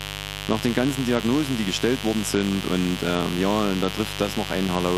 nach den ganzen Diagnosen, die gestellt worden sind und ähm, ja, und da trifft das noch ein Hallo,